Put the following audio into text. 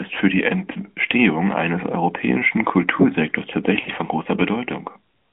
ist für die Entstehung eines europäischen Kultursektors tatsächlich von großer Bedeutung.